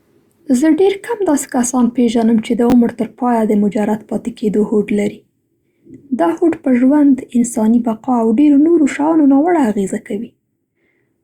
زه ډېر کم داسې کسان پېژنم چې د عمر تر پایه د مجرد پاتې کېدو هوډ لري. دا هوډ په ژوند، انساني بقا او ډېرو نورو شیانو ناوړه اغېزه کوي.